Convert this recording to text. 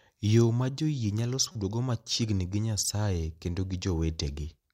Yo ma joyie nyalo sudogo machiegni gi Nyasaye kendo gi jowetegi.